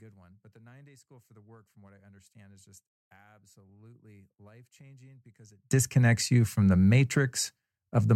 good one. But the nine day school for the work, from what I understand, is just absolutely life changing because it disconnects you from the matrix of the